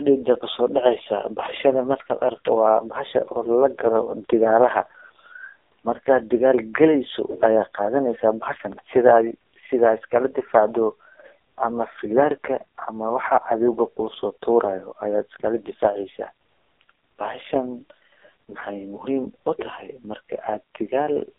maskaxdeyda kusoo daceysa markaan arko bahashan lala galo dagalaha si aad iskaga difaacdo cadoowga inaad iska